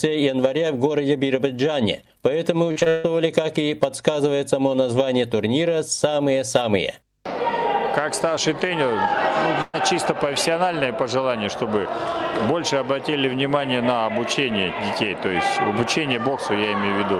января в городе Биробиджане. Поэтому участвовали, как и подсказывает само название турнира, самые-самые как старший тренер, ну, у меня чисто профессиональное пожелание, чтобы больше обратили внимание на обучение детей. То есть обучение боксу я имею в виду,